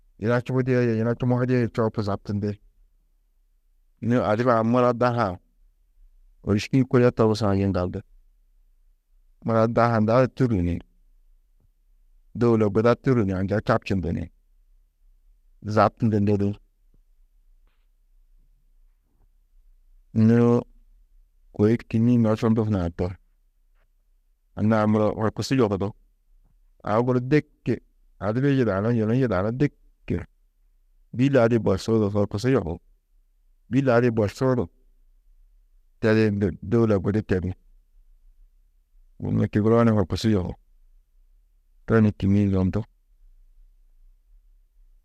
yina čubudia yê yina čumohidia yê čoopu zabtundi nû adiba-ã mura daha-ã êriski-ĩ kuyo togusã yiŋgaldu, mura daha hunda du tûrru ni dôula guda tûrru ni anja čabčundu ni zabtundu lidi, nû kôi kînniĩ nozundu hunã to. Anna-ã muro horkusu yohudú, aũ guru diki adibi yidanú yunu yidanú diki bî ladi borsu du horkusu yohú, bî ladi borsu du tedî dôula gudi tedi buŋa tigiroo ni horkusu yohú, to ni kînniĩ zondu